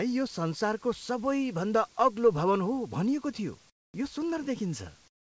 यो संसारको सबैभन्दा अग्लो भवन हो भनिएको थियो। यो सुन्दर देखिन्छ!